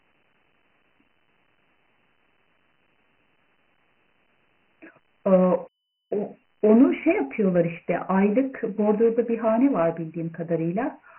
Ee, o- onu şey yapıyorlar işte aylık bordroda bir hane var bildiğim kadarıyla.